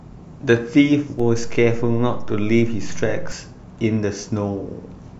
the thief was careful not to leave his tracks in the snow